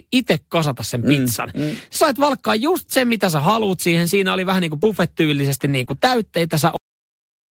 itse kasata sen mm, pizzan. Mm, mm. Sä sait valkkaa just sen, mitä sä haluut siihen. Siinä oli vähän niin kuin buffettyylisesti niin kuin täytteitä. Sä